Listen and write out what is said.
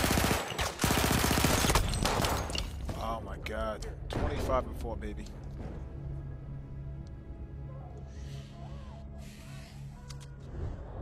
for, baby.